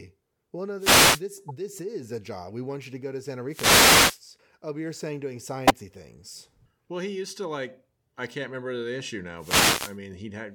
Well, no, this is, this this is a job. We want you to go to Santa Rico as tourists. Oh, but you're saying doing sciency things. Well, he used to like I can't remember the issue now, but I mean, he had